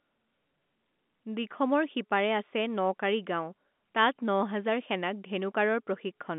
দিখমৰ সিপাৰে আছে নকাড়ী গাঁও তাত নহাজাৰ সেনাক ধেনু কাঁড়ৰ প্ৰশিক্ষণ